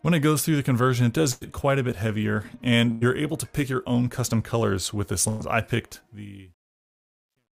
When it goes through the conversion, it does get quite a bit heavier and you're able to pick your own custom colors with this lens. I picked the champagne